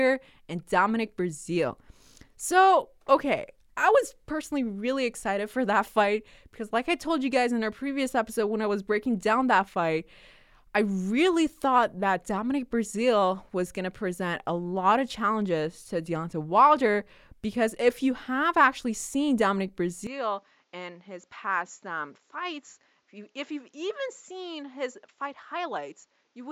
and Dominic Breazeale. So, okay, I was personally really excited for that fight because, like I told you guys in our previous episode when I was breaking down that fight, I really thought that Dominic Breazeale was going to present a lot of challenges to Deontay Wilder, because if you have actually seen Dominic Breazeale and his past um, fights, if, you, if you've even seen his fight highlights, you would